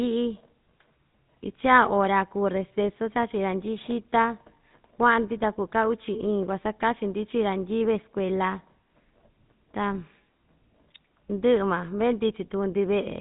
randyi'i icha ora kuu receso chachi randyi'i xita kua'an‑ndi ta kuu ka uchi iin kuasakachi‑ndi chi randyi'i ve'e skuela ta ndɨ'ɨ van vendichi tuku‑ndi ve'e